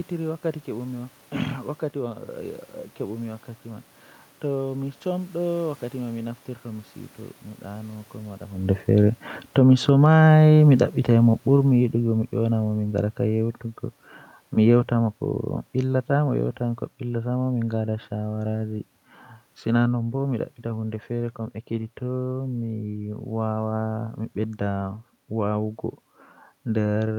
numtugo egaa wakkati midon bingel kanjum woni wakkati abba amin baaba am babirawo am hosata amin yaara amin babal yiwugo maayo wakkti man o yaara amin babal fijugo, babal man don wela mi